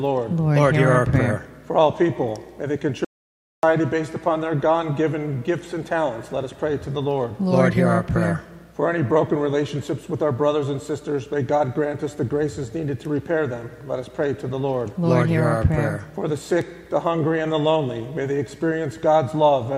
Lord. Lord, Lord hear our prayer. prayer. For all people, may they contribute society based upon their God-given gifts and talents. Let us pray to the Lord. Lord, Lord hear our prayer. prayer. For any broken relationships with our brothers and sisters, may God grant us the graces needed to repair them. Let us pray to the Lord. Lord, Lord hear our prayer. prayer. For the sick, the hungry, and the lonely, may they experience God's love and